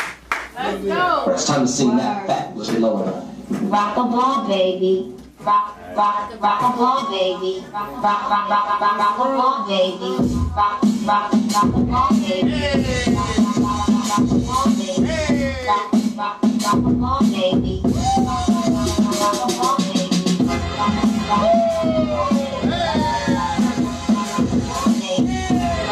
Let's go. It's time to sing that back with your lower. Rock a ball, baby rock, rock, rock and roll, baby. Rock, rock, rock, rock, rock, rock and roll, baby. Rock, rock, rock and roll, baby. Rock, rock, rock, rock and roll, baby. Rock, rock, rock and roll, baby. Rock, rock, rock and roll, baby. Rock, rock, rock.